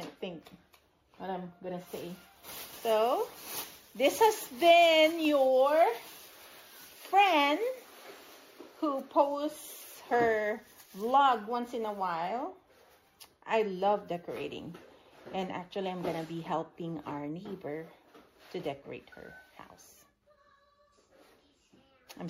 think what I'm going to say. So, this has been your friend who posts her vlog once in a while. I love decorating. And actually, I'm going to be helping our neighbor to decorate her house. I'm